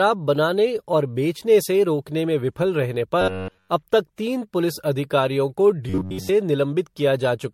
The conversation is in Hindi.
शराब बनाने और बेचने से रोकने में विफल रहने पर अब तक तीन पुलिस अधिकारियों को ड्यूटी से निलंबित किया जा